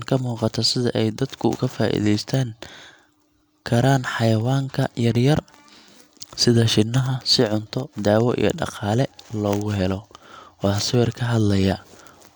ka muuqata sida ay dadku uga faa’iideysan karaan xayawaanka yar-yar sida shinnaha si cunto, daawo iyo dhaqaale loogu helo. Waa sawir ka hadlaya